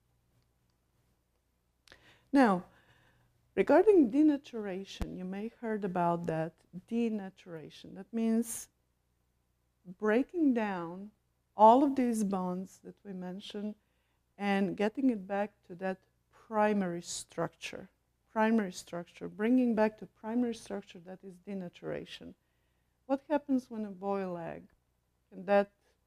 Now, regarding denaturation, you may heard about that denaturation. That means breaking down all of these bonds that we mentioned and getting it back to that primary structure. Primary structure, bringing back to primary structure that is denaturation. What happens when a boil egg? Can that